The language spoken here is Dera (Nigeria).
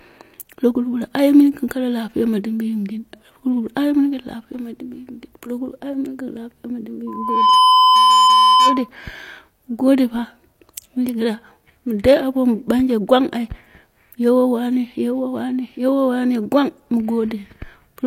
puroguruwu bɨla ayemɨni gɨnm koro lapiya ma dimbiyimu dei, puroguruwu bɨla ayemɨni gɨn koro lapiya ma dimbiyimu dei mɨ gode, mɨ gode, mɨ gode, mɨ gode pa, yingu ɗa ɓanje mɨn dai apomu, ɓanje gwang ai yewwa wane, yeuwa wane, yeuwa wane gang mɨ gode,